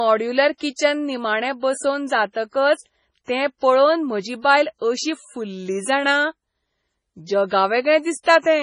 Modular kitchen निमाणें बसोवन जातकच तें पळोवन म्हजी बायल अशी फुल्ली जाणा. जगावेगळें दिसता तें!